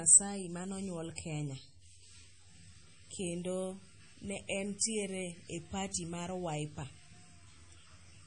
jamaasai manonyuol kenya, kendo ne entiere e party mar wiper.